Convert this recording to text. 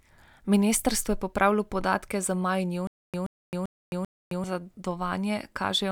Ministrstvo je popravilo podatke za maj in junij, nazadovanje kažejo